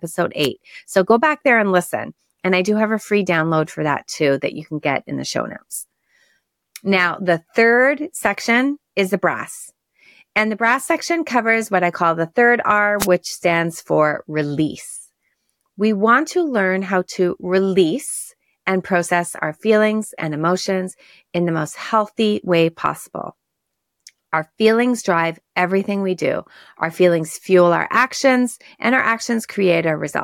episode eight. So go back there and listen. And I do have a free download for that too that you can get in the show notes. Now, the third section is the brass. And the brass section covers what I call the third R, which stands for release. We want to learn how to release and process our feelings and emotions in the most healthy way possible. Our feelings drive everything we do. Our feelings fuel our actions, and our actions create our results.